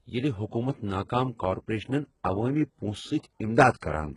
ییٚلہ حکوٗمت ناکام کارپوریشنن عوٲمی پونٛسہٕ سۭتۍ اِمداد كران